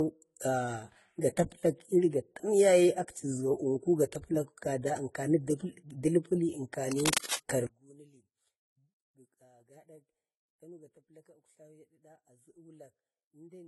gataplak kada, ənkani dəlapli ənkani kal gulini, gadak tanu gataplak uktlayu padəda aʒu ulak, ənʒe